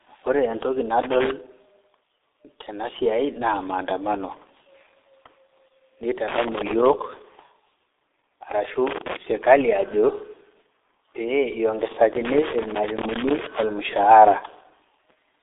Ore entoki nadol tena siai naa maandamano. Neitadamu iyiok arashu serkali ajo, pee eiongesakini ilmwalimuni olmushahara